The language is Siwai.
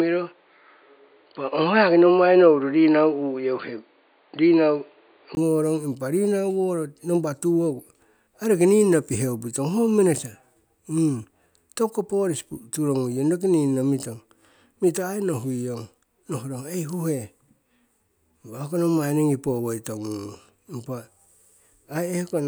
umiro. impa ongho yaki nommai nouru rinau uu'yeuhe rinau ngorong impa rinau woro nompa tuwoku ai roki ningno piheupitong ho manager tokuko police turongui yong roki ningno mitong. Mito ai nohuiyong nohrong ei huhe. impa hoko nommai ningi powoi tongugung. Impa ai ehkong